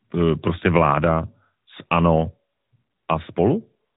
uh, prostě vláda s ANO a spolu?